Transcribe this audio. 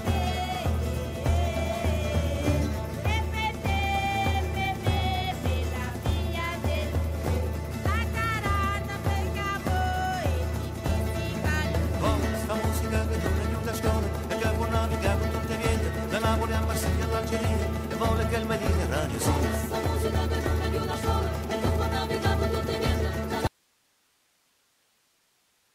Napoli a Marsiglia all'Algeria e vuole che il Mediterraneo sia. Questa musica per nome di una sola e non può navigato tutto niente da